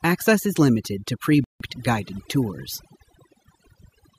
access is limited to pre-booked guided tours.